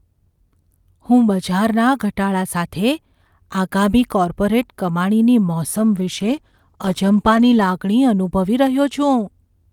હું બજારના ઘટાડા સાથે આગામી કોર્પોરેટ કમાણીની મોસમ વિશે અજંપાની લાગણી અનુભવી રહ્યો છું.